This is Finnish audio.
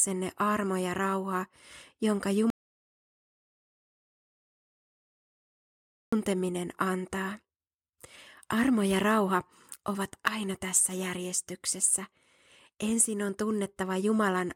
armo ja rauha, jonka Jumalan tunteminen antaa. Armo ja rauha ovat aina tässä järjestyksessä – Ensin on tunnettava Jumalan